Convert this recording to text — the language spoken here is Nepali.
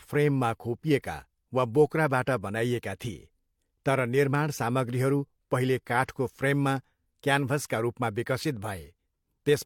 फ्रेममा खोपिएका वा बोक्राबाट बनाइएका थिए, तर निर्माण सामग्रीहरू पहिले काठको फ्रेममा क्यानभासका रूपमा विकसित भए,